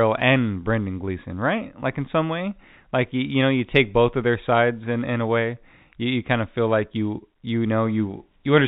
and Brendan Gleeson, right? Like in some way, like you, you know, you take both of their sides in in a way you, you kind of feel like you you know you you